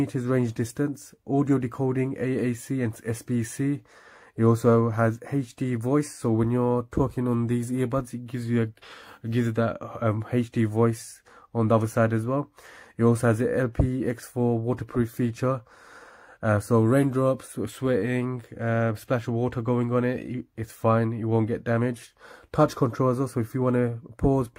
meters range distance, audio decoding, AAC and SBC. It also has HD voice, so when you're talking on these earbuds, it gives you a, gives you that um, HD voice on the other side as well. It also has an LPX4 waterproof feature, uh, so raindrops, sweating, uh, splash of water going on it, it's fine, it won't get damaged. Touch controls also, if you want to pause,